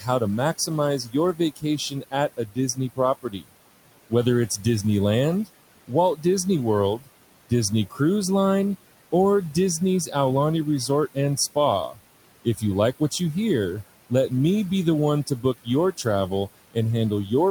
how to maximize your vacation at a Disney property. Whether it's Disneyland, Walt Disney World, Disney Cruise Line, or Disney's Aulani Resort and Spa. If you like what you hear, let me be the one to book your travel and handle your